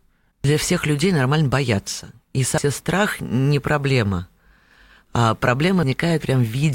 Для всех людей нормально бояться. И сам все страх не проблема. А проблемы возникают прям видение